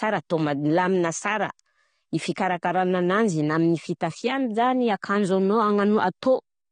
sara tô- tao milamigna sara: ny fikarakarana ananjy na amin'ny fitafiany zany akanjo anao- agnanao- atao.